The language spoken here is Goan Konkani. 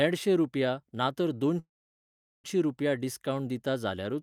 देडशें रुपया, नातर दोनशीं रुपया डिस्कावंट दिता जाल्यारूच